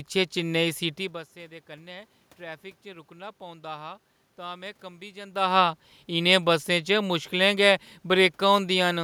पिच्छें चेन्नई सिटी बस्सै दे कन्नै ट्रैफिक च रुकना पौंदा हा तां में कंबी जंदा हा। इ'नें बस्सें च मुश्कलें गै ब्रेकां होंदियां न।